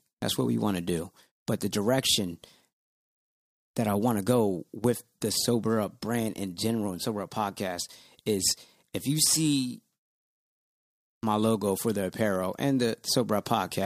That's what we want to do. But the direction that I want to go with the Sober Up brand in general and Sober Up podcast is if you see my logo for the apparel and the Sober Up podcast,